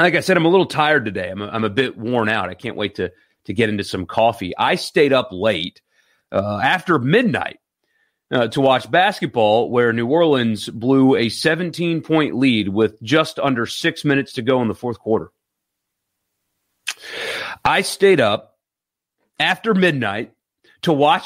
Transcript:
Like I said, I'm a little tired today. I'm a, I'm a bit worn out. I can't wait to to get into some coffee. I stayed up late uh, after midnight uh, to watch basketball, where New Orleans blew a 17 point lead with just under six minutes to go in the fourth quarter. I stayed up after midnight to watch